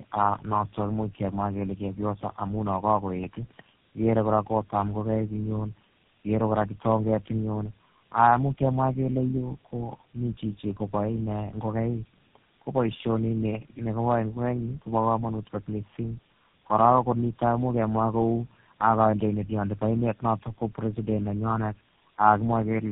noton imuch kemwaa kele chepyosa amu kakoeet ih kikere kora korap ngokaik en yuun kikere kora kitonget en yun much kemwaa kele en yuu komii chichi koboe inee ngokaik koboisioni nikiboe ngokaik kobo komonut kot missing kora niton ngemwaa kou kandoindet nyon nebo emet noton ko president nenyonet kimwoe kele